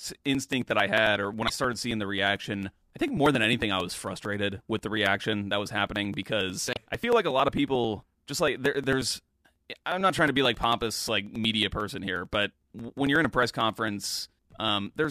instinct that I had, or when started seeing the reaction, I think more than anything, I was frustrated with the reaction that was happening because same. I feel like a lot of people just like there, there's I'm not trying to be like pompous like media person here, but when you're in a press conference, um, there's